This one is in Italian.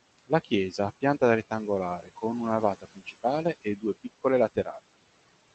La chiesa ha pianta rettangolare con una navata principale e due piccole laterali.